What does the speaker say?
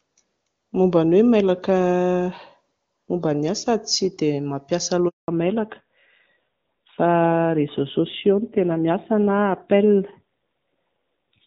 Momba ny hoe mailaka momba ny asa tsy dia mampiasa mailaka fa réseau sociaux no tena miasa na appel